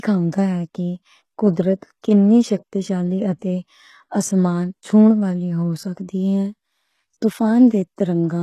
دکھاؤندا ہے کہ قدرت کنی طاقتور تے آسمان چھون والی ہو سکدی ہے۔ طوفان دے ترنگ